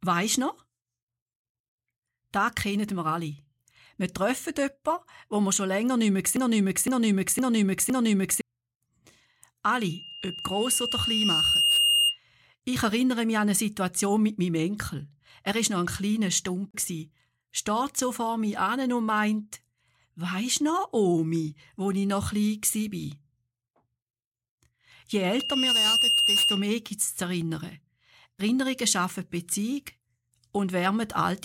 Weisst du noch? Da kennen wir alle. Wir treffen jemanden, den wir schon länger nicht mehr gesehen Alle, ob gross oder klein, machen's. Ich erinnere mich an eine Situation mit meinem Enkel. Er war noch ein kleiner Stumpen. Steht so vor mir an und meint, weisst noch, Omi, wo ich noch klein war? Je älter wir werden, desto mehr gibt's zu erinnern. Erinnerungen schaffen Beziehung und wärmen alte